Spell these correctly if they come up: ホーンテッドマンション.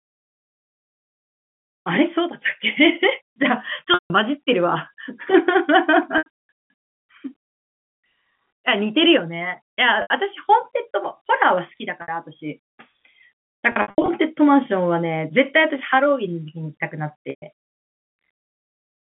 あれ、そうだったっけ じゃあ、ち混じってるわ。いや、似てるよね。いや、私、ホーンテッドも、ホラーは好きだから、私。だから、ホーンテッドマンションはね、絶対私、ハロウィンの時期に行きたくなって、